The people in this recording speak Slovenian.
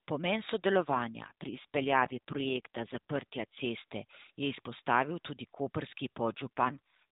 Pomen sodelovanja pri izpeljavi projekta zaprtja ceste je izpostavil tudi koprski podžupan